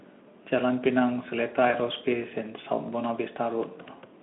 Jalan Pinang Seletar Aerospace and South Buona Vista Road